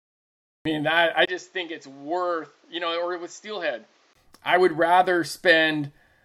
I mean that I just think it's worth, you know, or with steelhead, I would rather spend